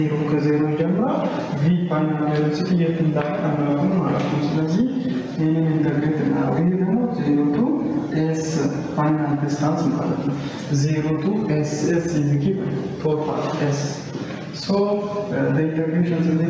0 ከዜሮ ጀምራ v ፋይናል ቬሎሲቲ የት እንዳለ አናውቅም ማለት ነው። ስለዚህ የምንደግጥና ይህ ደግሞ ዜሮ ቱ ኤስ ፋይናል ዲስታንስ ማለት ነው። ዜሮ ቱ ኤስ ኤስ ኢዝ ጊቨን ቶታል ኤስ ሶ ዘ ኢንተግሬሽን ስለዚህ